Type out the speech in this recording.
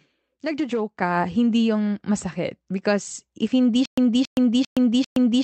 nagjo-joke ka, hindi yung masakit. Because if hindi